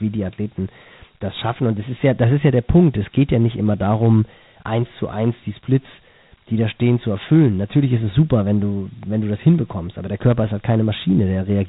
wie die Athleten das schaffen, und das ist ja, das ist ja der Punkt. Es geht ja nicht immer darum, eins zu eins die Splits, die da stehen, zu erfüllen. Natürlich ist es super, wenn du, wenn du das hinbekommst, aber der Körper ist halt keine Maschine, der reagiert